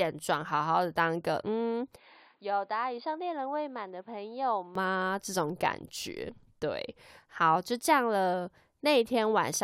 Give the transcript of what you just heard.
状，好好的当个嗯，有答以上恋人未满的朋友吗？这种感觉，对。”好，就这样了。那天晚上，